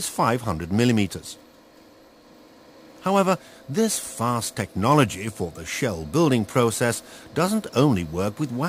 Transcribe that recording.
is 500 millimeters. However, this fast technology for the shell building process doesn't only work with wax